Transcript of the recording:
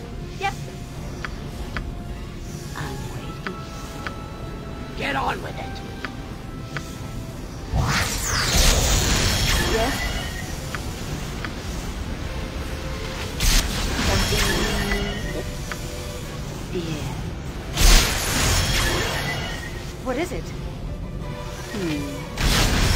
get on with it. Yes? What is it? Hmm.